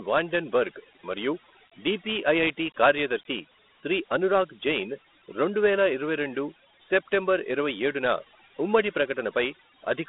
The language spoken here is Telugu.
వాన్ డెన్ బెర్గ్ మరియు D P I I T కార్యదర్శి శ్రీ అనురాగ్ జైన్ రెండువేల ఇరవైరెండు సెప్టెంబర్ ఇరవైఏడున ఊమ్మడి ప్రకటన పై